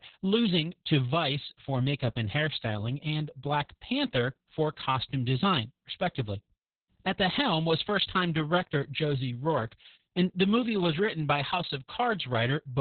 losing to Vice for makeup and hairstyling and Black Panther for costume design, respectively. At the helm was first time director Josie Rourke, and the movie was written by House of Cards writer